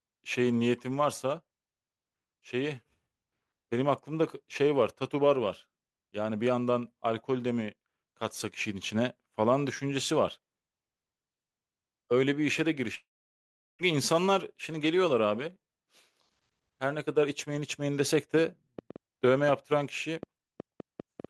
şeyin niyetin varsa şeyi benim aklımda k- şey var tatu bar var. Yani bir yandan alkol de mi katsak işin içine falan düşüncesi var. Öyle bir işe de girişebiliriz. insanlar şimdi geliyorlar abi. Her ne kadar içmeyin içmeyin desek de dövme yaptıran kişi